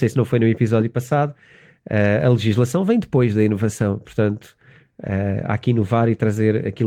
sei se não foi no episódio passado, eh, a legislação vem depois da inovação. Portanto, há que inovar e trazer aquilo